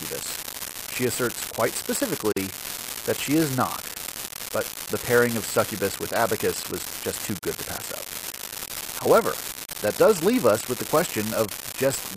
succubus. She asserts quite specifically that she is not, but the pairing of succubus with abacus was just too good to pass up. However, that does leave us with the question of just